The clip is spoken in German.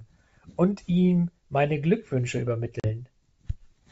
und ihm meine Glückwünsche übermitteln.